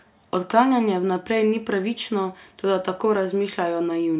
Odklanjanje vnaprej ni pravično, toda tako razmišljajo naivni.